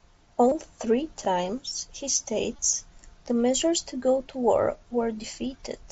All three times, he states, the measures to go to war were defeated.